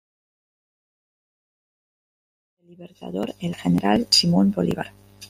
La vía lleva su nombre en honor del Libertador el general Simón Bolívar.